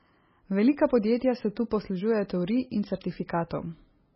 Velika podjetja se tu poslužujejo teorij in certifikatov.